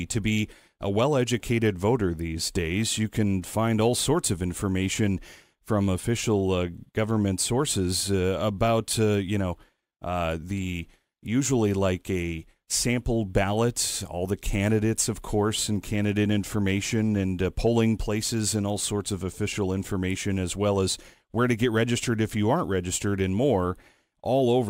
to be a well educated voter these days. You can find all sorts of information from official uh, government sources uh, about, uh, you know, uh, the usually like a sample ballot, all the candidates, of course, and candidate information and polling places and all sorts of official information, as well as where to get registered if you aren't registered and more all over